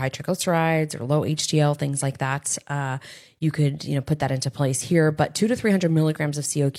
high triglycerides or low HDL, things like that. Uh, you could, you know, put that into place here. But two to 300 milligrams of